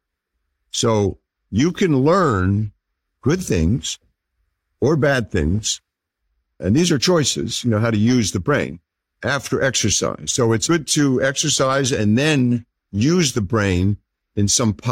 So you can learn good things or bad things. And these are choices, you know, how to use the brain after exercise. So it's good to exercise and then use the brain in some